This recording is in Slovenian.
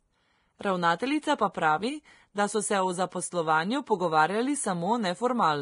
Ravnateljica pa pravi, da so se o zaposlovanju pogovarjali samo neformalno.